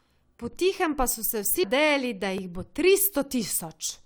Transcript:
Po tihem pa so se vsi nadejali, da jih bo tristo tisoč.